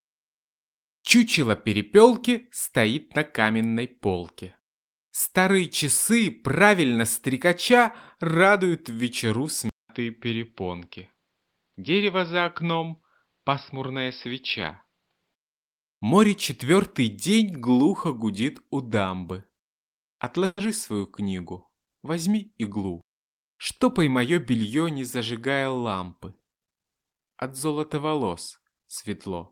Чучело перепелки стоит на каменной полке. Старые часы правильно стрекача радуют вечеру смятые перепонки. Дерево за окном — пасмурная свеча. Море четвертый день глухо гудит у дамбы. Отложи свою книгу, возьми иглу. Штопай мое белье, не зажигая лампы. От золота волос светло